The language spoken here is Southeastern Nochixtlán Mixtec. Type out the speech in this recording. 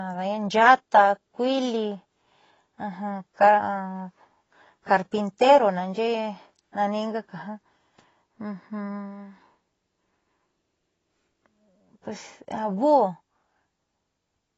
ada'aña nya'ata kuiili carpintero na'axee nani ingaka jiaa búho